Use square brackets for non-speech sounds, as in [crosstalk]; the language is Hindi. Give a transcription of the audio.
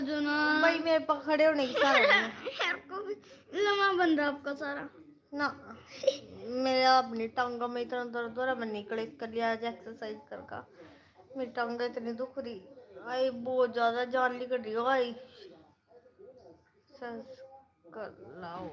जो ना भाई मेरे पास खड़े होने की सारा [laughs] बन रहा आपका सारा ना मेरा अपनी टांगा में इतना दर्द हो रहा मैं निकले कर लिया आज एक्सरसाइज कर का मेरी टांगा इतनी दुख रही आई बहुत ज़्यादा जान ली कर रही हो आई कर लाओ